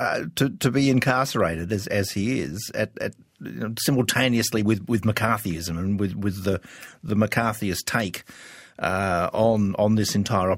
uh, to to be incarcerated as as he is at, at you know, simultaneously with, with McCarthyism and with, with the the McCarthyist take uh, on on this entire